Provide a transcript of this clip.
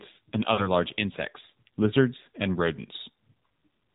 and other large insects, lizards and rodents.